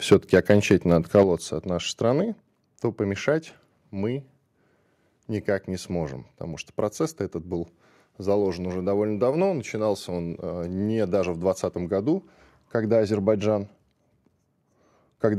все-таки окончательно отколоться от нашей страны, то помешать мы никак не сможем, потому что процесс-то этот был заложен уже довольно давно, начинался он э, не даже в 2020 году, когда Азербайджан, когда